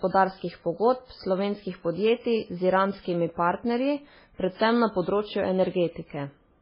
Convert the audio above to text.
gospodarskih pogodb slovenskih podjetij z iranskimi partnerji, predvsem na področju energetike.